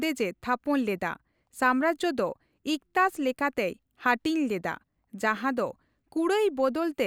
ᱮ ᱛᱷᱟᱯᱚᱱ ᱞᱮᱫᱟ ᱥᱟᱢᱨᱟᱡᱽᱡᱚ ᱫᱚ ᱤᱠᱛᱟᱥ ᱞᱮᱠᱟᱛᱮᱭ ᱦᱟᱹᱴᱤᱧ ᱞᱮᱫᱟ, ᱡᱟᱦᱟᱸ ᱫᱚ ᱠᱩᱲᱟᱹᱭ ᱵᱚᱫᱚᱞ ᱛᱮ